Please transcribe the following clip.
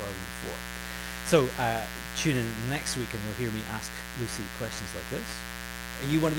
rather than four. So uh, tune in next week and you'll hear me ask Lucy questions like this. Are you one of